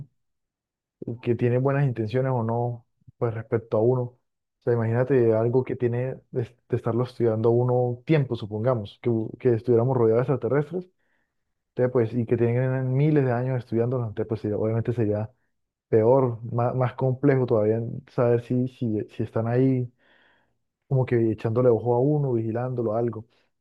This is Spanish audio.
que tiene buenas intenciones o no, pues respecto a uno. O sea, imagínate algo que tiene de, de estarlo estudiando uno tiempo, supongamos, que, u- que estuviéramos rodeados de extraterrestres, entonces, pues, y que tienen miles de años estudiándonos, entonces, pues, sería- obviamente sería peor, más, más complejo todavía saber si, si, si están ahí como que echándole ojo a uno, vigilándolo, algo,